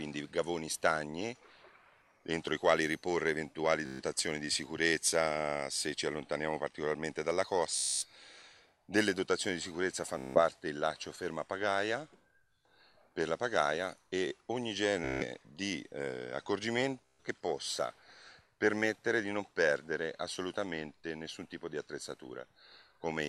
quindi gavoni stagni, dentro i quali riporre eventuali dotazioni di sicurezza se ci allontaniamo particolarmente dalla costa, delle dotazioni di sicurezza fanno parte il laccio ferma pagaia per la pagaia e ogni genere di eh, accorgimento che possa permettere di non perdere assolutamente nessun tipo di attrezzatura, come i